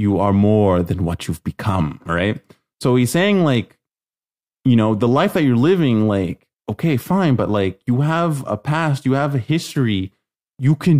You are more than what you've become, right? So he's saying, like, you know, the life that you're living, like, okay, fine, but like, you have a past, you have a history, you can